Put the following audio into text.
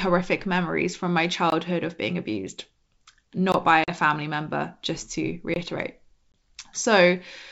horrific memories from my childhood of being abused not by a family member, just to reiterate. So